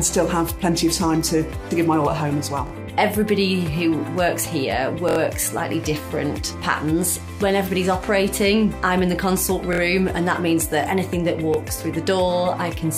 still have plenty of time to, to give my all at home as well. Everybody who works here works slightly different patterns. When everybody's operating, I'm in the consult room, and that means that anything that walks through the door, I can